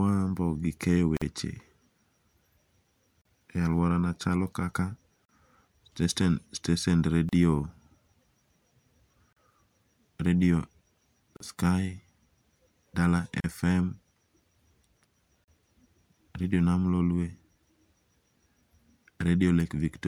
fwambo gi keyo weche, e aluorana chalo kaka stesend radio radio Sky, Dala Fm, radio Namb Lolwe, radio Lake